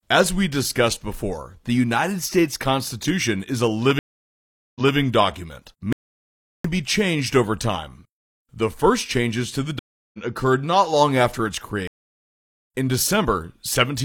As we discussed before, the United States Constitution is a living document, can be changed over time. The first changes to the occurred not long after its creation. In December